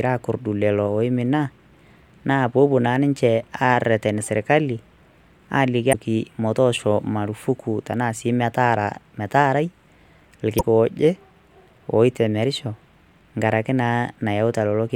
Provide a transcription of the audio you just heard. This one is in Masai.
akorrdu lelo oimina naa poopuo naa ninche arreten sirkali aliki ajoki motoosho marufuku tenaa sii metaarai ilkeek oje oitemerisho nkarake naa nayauta lelo